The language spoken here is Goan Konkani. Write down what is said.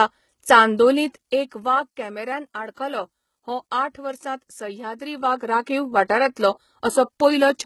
चांदोलींत एक वाग कॅमेऱ्यान आडखलो, हो आठ वर्सांत सह्याद्री वाग राखीव वाठारांतलो असो पयलो